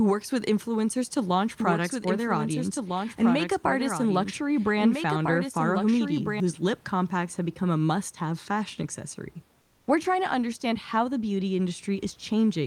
who works with influencers to launch products for their audience, and makeup artist and luxury brand founder Fara Homidi, whose lip compacts have become a must have fashion accessory. We're trying to understand how the beauty industry is changing